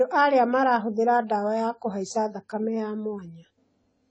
arĩa marahũthĩra ndawa ya kũhaica thakame ya mwanya